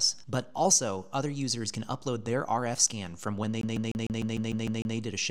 but also other users can upload their RF scan from when they did a show